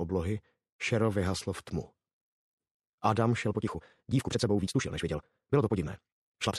oblohy, šero vyhaslo v tmu. Adam šel potichu, dívku před sebou víc tušil, než viděl. Bylo to podivné. Šla přes